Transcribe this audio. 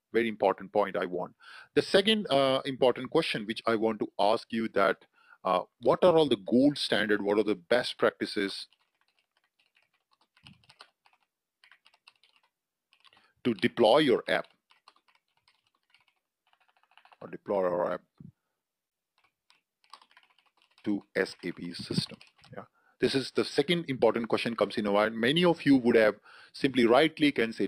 very important point I want. The second uh, important question which I want to ask you that uh, what are all the gold standard? What are the best practices to deploy your app or deploy our app to SAP system. Yeah. This is the second important question comes in while. many of you would have simply right click and say